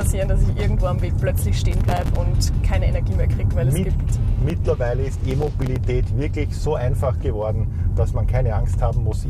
passieren, dass ich irgendwo am Weg plötzlich stehen bleibe und keine Energie mehr kriege, weil es Mit, gibt. Mittlerweile ist E-Mobilität wirklich so einfach geworden, dass man keine Angst haben muss,